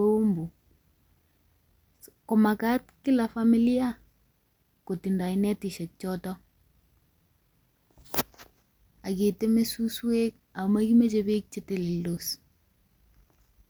mbu. Ko magat kila familia kotindoi netishechoto. Ak keteme suswek, ago mogimoche beek che teleldos.